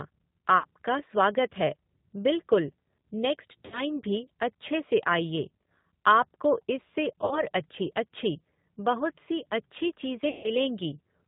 आपका स्वागत है, बिल्कुल, नेक्स्ट टाइम भी अच्छे से आइए, आप को इससे और अच्छी अच्छी, बहुत सी अच्छी चीज़ें मिलेंगी